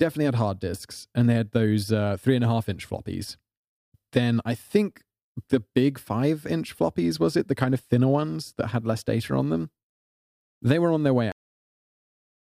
definitely had hard disks and they had those uh, three and a half inch floppies. Then I think the big five inch floppies, was it? The kind of thinner ones that had less data on them? They were on their way